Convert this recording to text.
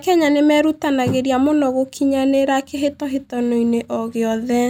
Kenya nĩ merutanagĩria mũno gũkinyanĩra kĩhĩtahĩtano-inĩ o gĩothe.